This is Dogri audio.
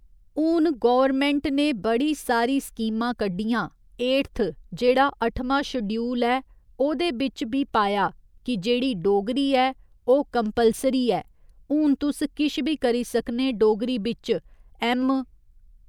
हुन गौरमैंट ने बड़ी सारी स्कीमां कड्ढियां एडथ जेह्ड़ा अठमां शडूयल ऐ ओह्दे बिच्च बी पाया कि जेह्ड़ी डोगरी ऐ ओह् कम्पलसरी ऐ हून तुस किश बी करी सकने डोगरी बिच्च ऐम्म.